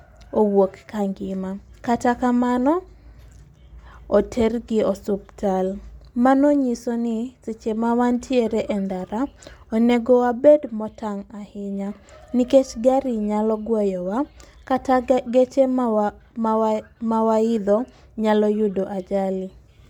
owuok ka ngima, kata kamano, otergi e osuptal. Mano nyisoni seche ma wantiere e ndara ,onego wabed motang' ahinya, nikech gari nyalo gweyowa kata geche mawaidho nyalo yudo ajali.